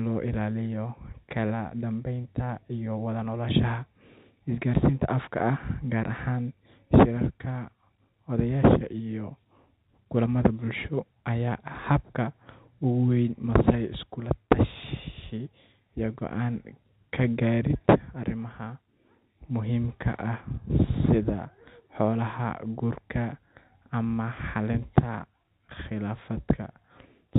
loo ilaaliyo kala dambeynta iyo wada noolaanshaha. Isgaarsiinta afka ah, gaar ahaan shirarka odayaasha iyo kulamada bulsho, ayaa ah habka ugu weyn ee Maasai iskula tashi iyo go’aan ka gaarid arrimaha muhiimka ah sida xoolaha, guurka, ama xalinta khilaafaadka.